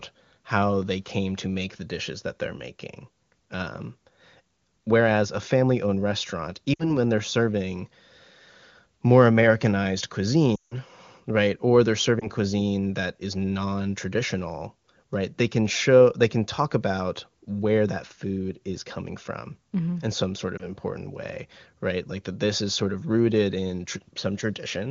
how they came to make the dishes that they're making, um, whereas a family owned restaurant, even when they're serving more Americanized cuisine, right, or they're serving cuisine that is non traditional, right, they can show, they can talk about where that food is coming from mm-hmm. in some sort of important way, right? Like that this is sort of rooted in tr- some traditions,